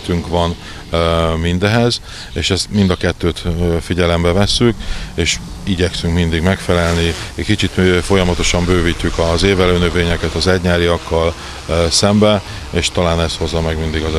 keretünk van mindehez, és ezt mind a kettőt figyelembe vesszük, és igyekszünk mindig megfelelni. Egy kicsit folyamatosan bővítjük az évelő növényeket az egynyáriakkal szembe, és talán ez hozza meg mindig az